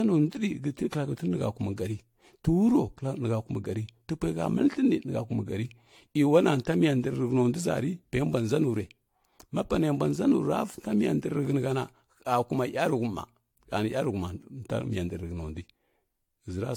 ndri klahətini nihə kumi gə ari tiuluaro ni hə kumi gəari tipwai hə məli thəni nihə kumigəari eulana ntamiya ndri tihənondu ʒari ɓay mbua nʒanure ma pane mbua nʒanura nta raiya ndri rehənihəna hə kuma yaruhumi mba həhi yaruhumi nta miya ndar rehənchi ghəzi rasa